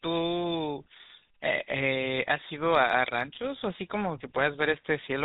tú... eh, eh, ¿has ido a, a ranchos o así como que puedas ver este cielo